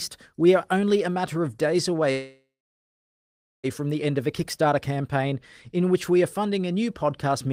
we are only a matter of days away from the end of a Kickstarter campaign in which we are funding a new podcast